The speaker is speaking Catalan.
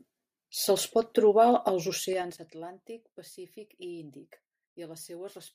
Se'ls pot trobar als oceans Atlàntic, Pacífic i Índic, i a les seues